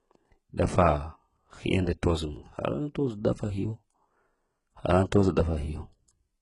ɗafa hiyunda toz yiŋ ha haŋ toz dafa hiyu, hahaŋ toz dafa hiyu.